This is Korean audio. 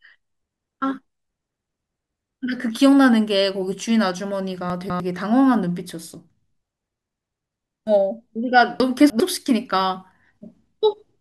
아, 근데 그 기억나는 게 거기 주인 아주머니가 되게 당황한 눈빛이었어. 어, 우리가 너무 계속 시키니까 또,